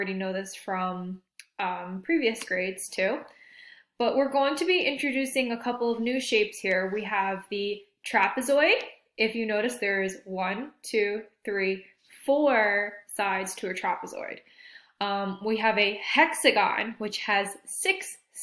already know this from um, previous grades too. But we're going to be introducing a couple of new shapes here. We have the trapezoid. If you notice, there is one, two, three, four sides to a trapezoid. Um, we have a hexagon, which has six